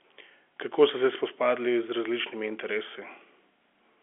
Kako ste se spopadli z različnimi interesi?